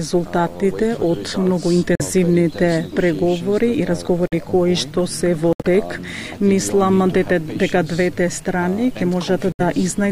резултатите од многу uh, интензивните преговори и разговори кои што се во тек. Um, мислам дете, дека двете страни ќе можат да изнајдат